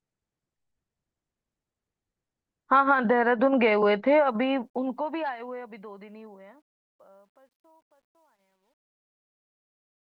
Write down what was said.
हाँ हाँ देहरादून गए हुए थे अभी उनको भी आए हुए अभी दो दिन ही हुए हैं अ, परसों परसों आए हैं वो